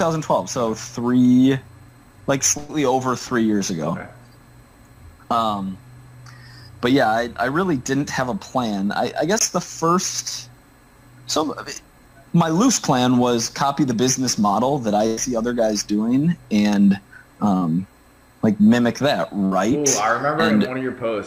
2012 so three like slightly over three years ago. Okay. Um, but yeah, I, I really didn't have a plan. I, I guess the first, so my loose plan was copy the business model that I see other guys doing and um, like mimic that, right? Ooh, I remember and, in one of your posts,